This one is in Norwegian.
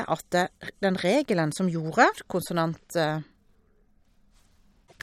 at r den regelen som gjorde konsonant en